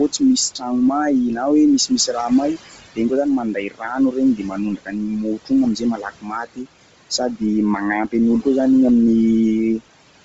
ohatsy misy tragno may na hoe misimisy raha may regny koa zany manday rano regny de manondraka an'igny motro igny am'zay malaky maty sady magnampy an'olo koa zany igny amin'ny